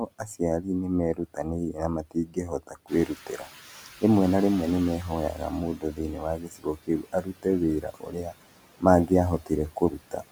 aciari nĩ merutanĩirie na matingĩhota kwĩrutĩra, rĩmwe na rĩmwe nĩ mahoyaga mũndũ thĩinĩ wa gĩcigo kĩu arute wĩra ũrĩa mangĩahotire kũruta